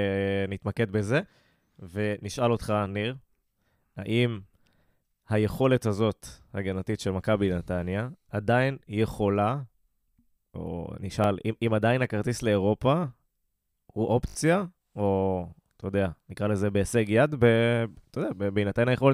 נתמקד בזה, ונשאל אותך, ניר, האם היכולת הזאת, הגנתית של מכבי נתניה, עדיין יכולה, או נשאל, אם, אם עדיין הכרטיס לאירופה הוא אופציה, או, אתה יודע, נקרא לזה בהישג יד, ב, אתה יודע, בהינתן היכולת